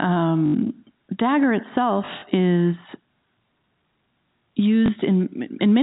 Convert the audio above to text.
um, dagger itself is used in in